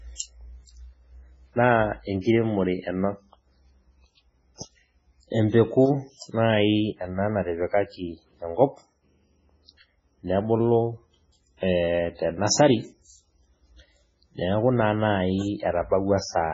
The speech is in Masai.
naa enkiremore ena. Empeku naai ena natipikaki enkop, nebulu tenasari, neeku naa nai etabawua esaa